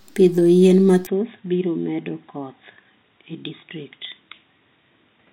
Pitho yien mathoth biro medo koth e distrikt.